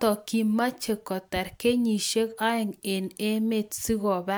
kimachee kotar kenyisiek oeng eng emet sikopaa